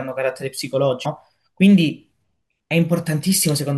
hanno carattere psicologico, no? Quindi è importantissimo secondo